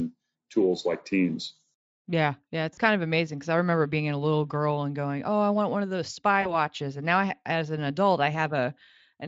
tools like Teams. Yeah, yeah, it's kind of amazing because I remember being a little girl and going, "Oh, I want one of those spy watches," and now, I, as an adult, I have a an